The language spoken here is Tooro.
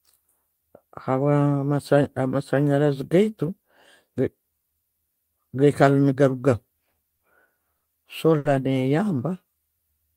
Habwamasa, Amasanyalaze gaitu gaikara negarugaho, solar neyamba